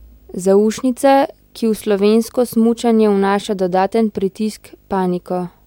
Zaušnica, ki v slovensko smučanje vnaša dodaten pritisk, paniko.